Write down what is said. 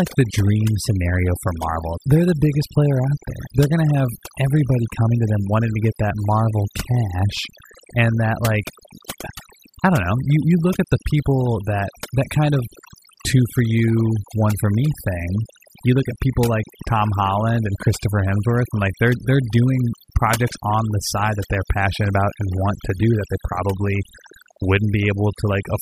like the dream scenario for Marvel. They're the biggest player out there. They're gonna have everybody coming to them wanting to get that Marvel cash and that like I don't know. You you look at the people that that kind of two for you, one for me thing. You look at people like Tom Holland and Christopher Hemsworth and like they're they're doing projects on the side that they're passionate about and want to do that they probably wouldn't be able to like